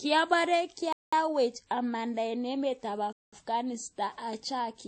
Kiapare kiawech amandaa en emet ap afghanistan achakii